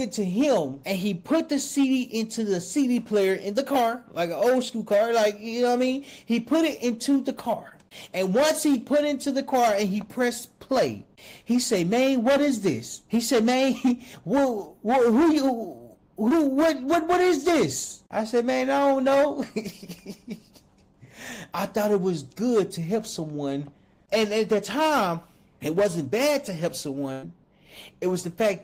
it to him and he put the CD into the CD player in the car, like an old school car, like, you know what I mean? He put it into the car. And once he put into the car and he pressed play, he said, man, what is this? He said, man, who, who, who you, who what what what is this i said man i don't know i thought it was good to help someone and at the time it wasn't bad to help someone it was the fact